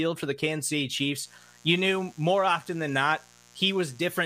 field for the Kansas City Chiefs, you knew more often than not he was different